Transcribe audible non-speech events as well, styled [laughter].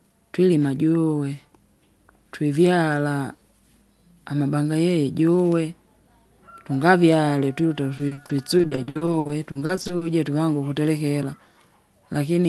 twilima juwe, twivyala, amabangayeye juwe, [noise] tungavyale twitatwi twisuja juuwe tungasuje tukanga ukuterekera, [noise] lakini